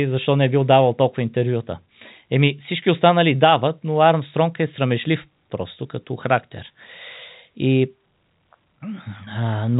защо не е бил давал толкова интервюта. Еми, всички останали дават, но Армстронг е срамешлив просто като характер. И а, но